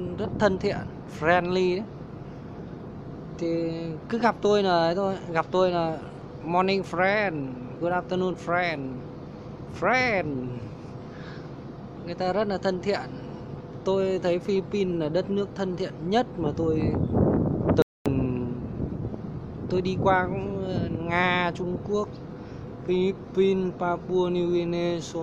rất thân thiện friendly ấy. thì cứ gặp tôi là ấy thôi gặp tôi là morning friend good afternoon friend friend người ta rất là thân thiện tôi thấy Philippines là đất nước thân thiện nhất mà tôi từng tôi đi qua cũng ờ, nga trung quốc philippines papua new guinea